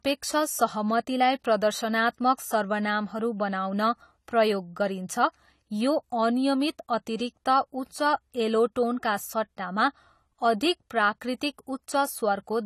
सापेक्ष सहमतिलाई प्रदर्शनात्मक सर्वनामहरू बनाउन प्रयोग गरिन्छ यो अनियमित अतिरिक्त उच्च एलोटोनका सट्टामा अधिक प्राकृतिक उच्च स्वरको